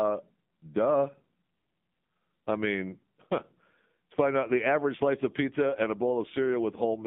Uh, duh. I mean, it's let not find out the average slice of pizza and a bowl of cereal with whole